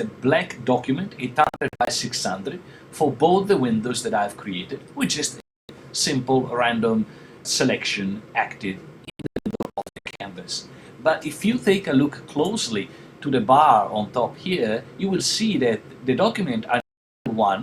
a black document, 800 by 600, for both the windows that I've created, with just simple random selection active in the middle of the canvas. But if you take a look closely to the bar on top here, you will see that the document entitled one